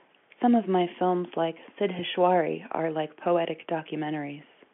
Some of my films like "Siddheshwari" are like poetic documentaries.